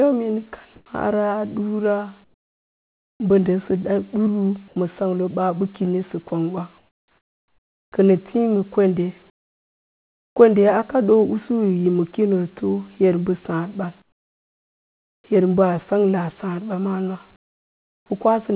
yau nə kan mara a dura mbə nda ɗuru ma sanglo baa mbə kinisə kwangɓa. Kənə tii na kwenɗe, kwenɗe a kaɗoo lusu yi ma kinirto her mbə sááɗ ban, her mba a sangla sáád ba man, bə kwasə